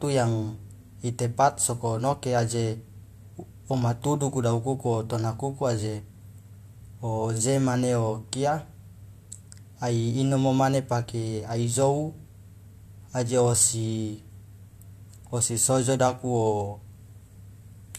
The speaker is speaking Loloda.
yang itepat sokonoke aje woma tuduku daukuku o tonakuku de aje oje mane okia ai inomo pake ai jou aje wosi wosi sojo daku o